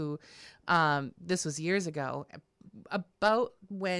who, um, this was years ago, about when